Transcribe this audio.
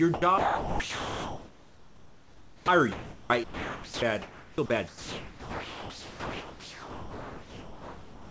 your job fire right bad, I feel bad getting